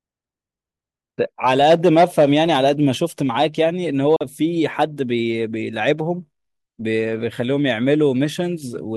على قد ما افهم يعني على قد ما شفت معاك يعني ان هو في حد بي... بيلعبهم بي- بيخليهم يعملوا ميشنز